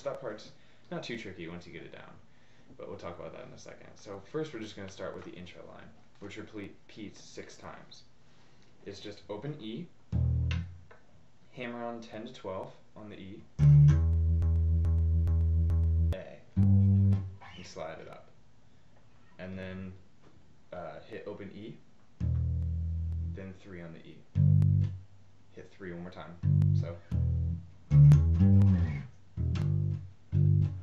that part's not too tricky once you get it down but we'll talk about that in a second. So first we're just going to start with the intro line, which repeats six times. It's just open E, hammer on 10 to 12 on the E, then A, and slide it up. And then uh, hit open E, then 3 on the E. Hit 3 one more time. So,